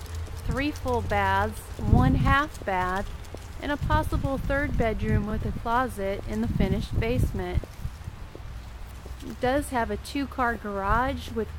three full baths, one half bath, and a possible third bedroom with a closet in the finished basement. It does have a two-car garage with